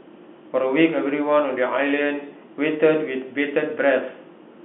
for A week everyone on the island waited with bated breath